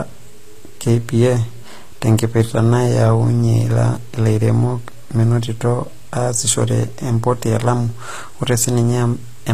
KPA, tenkipirta nayaunye ilamirak meenotito aasishore empoti e Lamu, ore sininye